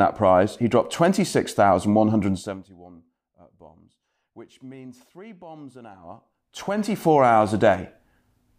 that prize, he dropped 26,171 uh, bombs, which means three bombs an hour, 24 hours a day,